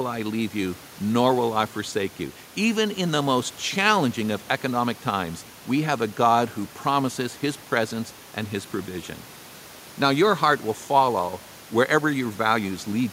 I leave you, nor will I forsake you. Even in the most challenging of economic times, we have a God who promises his presence and his provision. Now, your heart will follow wherever your values lead